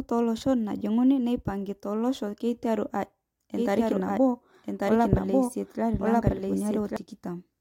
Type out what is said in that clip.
oloshon najinguni neipangi tolosho keiteru entariki 1 nabo olapa leisiet 2020